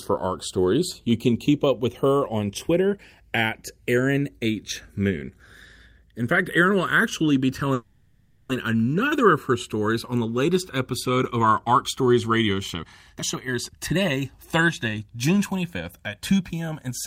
for ARC Stories. You can keep up with her on Twitter at Erin H. Moon. In fact, Erin will actually be telling another of her stories on the latest episode of our ARC Stories radio show. That show airs today, Thursday, June 25th at 2 p.m. and